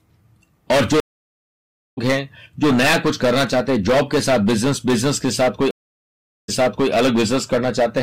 और जो हैं जो नया कुछ करना चाहते हैं जॉब के साथ बिजनेस बिजनेस के साथ कोई अलग बिजनेस करना चाहते